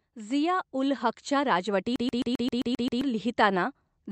झिया उल हक़च्या राजवटीवर लिहिताना